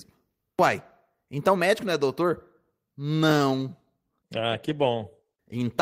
Uai, então médico não é doutor? Não. Ah, que bom. Então,